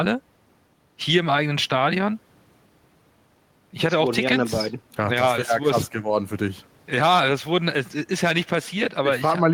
hier im eigenen Stadion. Ich hatte auch Tickets. Ja, ja, das wäre krass geworden für dich. Ja, das wurden, es ist ja nicht passiert, aber ich. Frag ich, mal